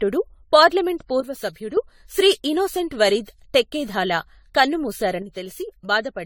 నటుడు, పార్లమెంట్ పూర్వ సభ్యుడు శ్రీ ఇనోసెంట్ వరీద్ ఠెక్కెథాలా కన్నుమూశారని తెలిసి బాధపడ్డాను.